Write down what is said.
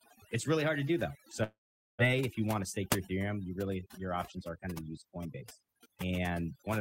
it's really hard to do though so today if you want to stake your ethereum you really your options are kind of to use coinbase and one of